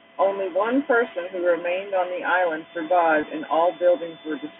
Only one person who remained on the island survived, and all buildings were